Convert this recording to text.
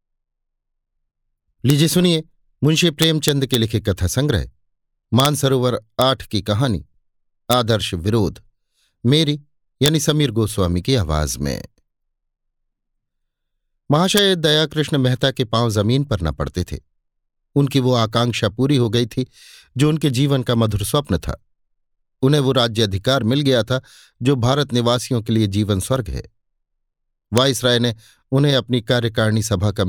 लीजिए सुनिए मुंशी प्रेमचंद के लिखे कथा संग्रह मानसरोवर आठ की कहानी आदर्श विरोध मेरी यानी समीर गोस्वामी की आवाज में महाशय दयाकृष्ण मेहता के पांव जमीन पर न पड़ते थे उनकी वो आकांक्षा पूरी हो गई थी जो उनके जीवन का मधुर स्वप्न था उन्हें वो राज्य अधिकार मिल गया था जो भारत निवासियों के लिए जीवन स्वर्ग है वाइसराय ने उन्हें अपनी कार्यकारिणी सभा का